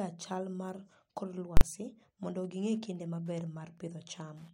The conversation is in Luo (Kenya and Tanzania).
chal mar kor lwasi mondo ging'e kinde maber mar pidho cham.